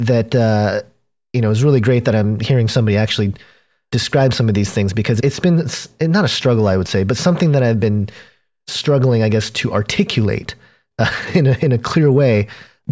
that uh, you know is really great that I'm hearing somebody actually describe some of these things because it's been it's not a struggle I would say, but something that I've been struggling, I guess, to articulate uh, in a, in a clear way